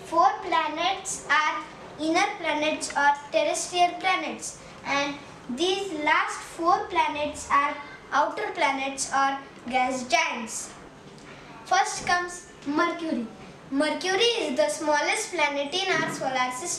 four planets are inner planets or terrestrial planets and these last four planets are outer planets or gas giants. First comes Mercury. Mercury is the smallest planet in our solar system